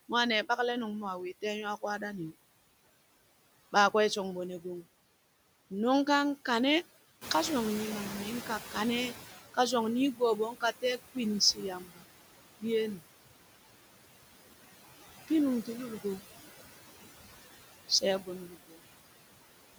Mwaa nee ɓaklenung mwaa wii tee nywaa kwaaɗa ni yo, ɓakwe shong ɓo ne gong nung kan kane kashong yimammin ka kanee kashong niigooɓon katee kwin shi Yamba biyee ni, pi nungti lul gong, shee gunul gong,